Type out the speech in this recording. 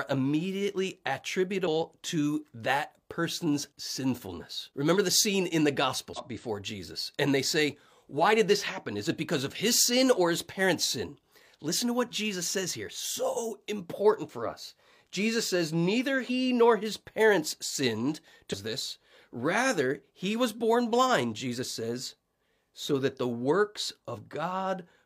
immediately attributable to that person's sinfulness. Remember the scene in the Gospels brought before Jesus and they say, Why did this happen? Is it because of his sin or his parents' sin? Listen to what Jesus says here, so important for us. Jesus says, Neither he nor his parents sinned this. Rather, he was born blind, Jesus says, so that the works of God